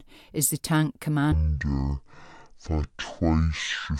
is the tank commander for twice